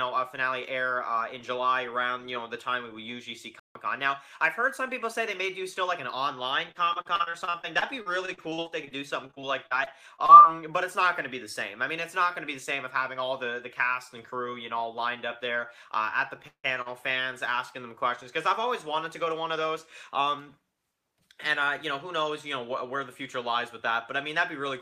know, uh, finale air uh, in July around, you know, the time we would usually see Comic-Con? Now, I've heard some people say they may do still like an online Comic-Con or something. That'd be really cool if they could do something cool like that. Um, but it's not going to be the same. I mean, it's not going to be the same of having all the, the cast and crew, you know, lined lined up there uh, at the panel, fans asking them questions because I've always wanted to go to one of those. Um, and, I, you know, who knows, you know, wh where the future lies with that. But, I mean, that'd be really